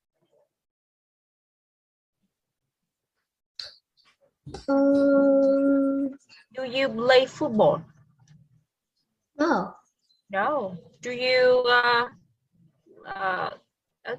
Um, do you play football? No. No. Do you, uh, uh,